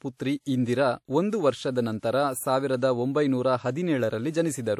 ಪುತ್ರಿ ಇಂದಿರಾ ಒಂದು ವರ್ಷದ ನಂತರ ಸಾವಿರದ ಒಂಬೈನೂರ ಹದಿನೇಳರಲ್ಲಿ ಜನಿಸಿದರು.